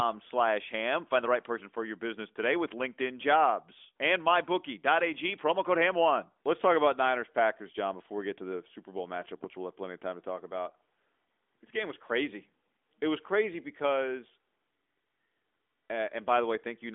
slash HAM. Find the right person for your business today with LinkedIn Jobs, and MyBookie.ag, promo code HAM1. Let's talk about Niners-Packers, John, before we get to the Super Bowl matchup, which we'll have plenty of time to talk about. This game was crazy. It was crazy because, and by the way, thank you,